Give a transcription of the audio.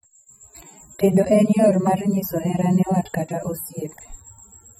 tedo en yoo mar nyiso hera ne wat kata osiepe